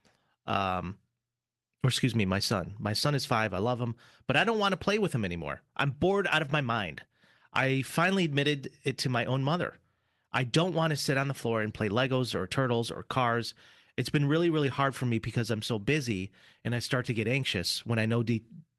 Um, or excuse me, my son. My son is five. I love him, but I don't want to play with him anymore. I'm bored out of my mind. I finally admitted it to my own mother. I don't want to sit on the floor and play Legos or turtles or cars. It's been really, really hard for me because I'm so busy and I start to get anxious when I know deep,